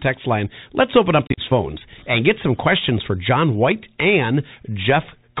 Text line, let's open up these phones and get some questions for John White and Jeff